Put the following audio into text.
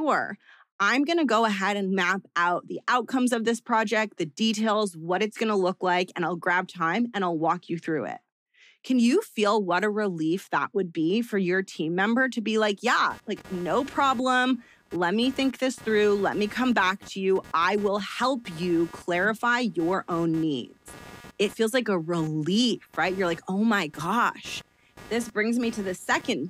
sure, I'm going to go ahead and map out the outcomes of this project, the details, what it's going to look like, and I'll grab time and I'll walk you through it. Can you feel what a relief that would be for your team member to be like, yeah, like no problem. Let me think this through. Let me come back to you. I will help you clarify your own needs. It feels like a relief, right? You're like, oh my gosh, this brings me to the second